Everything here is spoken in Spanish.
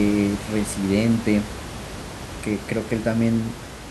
eh, Residente. que creo que él también